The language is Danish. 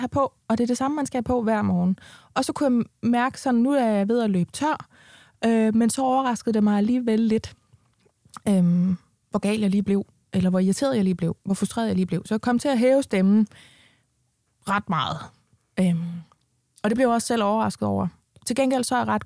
have på. Og det er det samme, man skal have på hver morgen. Og så kunne jeg mærke sådan, nu er jeg ved at løbe tør, øh, men så overraskede det mig alligevel lidt, øhm, hvor gal jeg lige blev, eller hvor irriteret jeg lige blev, hvor frustreret jeg lige blev. Så jeg kom til at hæve stemmen ret meget. Øhm, og det blev jeg også selv overrasket over. Til gengæld så er jeg ret